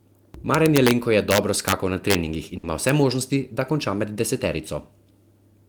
Marjan Jelenko je dobro skakal na treningih in ima vse možnosti, da konča med deseterico.